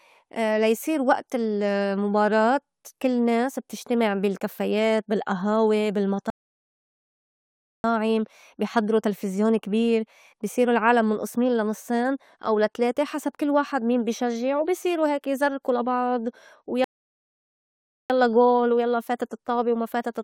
لا يصير وئت ال- المُباراة كل ناس بتجتمع بالكفّايات، بالئهاوي، بالمطاعم، بي حضرو تلفزيون كبير، بصيرو العالم منئسمين لا نصّين أو تلاتة حسب كل واحد مين بي شجّع وبي صيرو هيك يزركو لا بعض ويلّا غول ويلّا فاتت الطّابة وما فاتت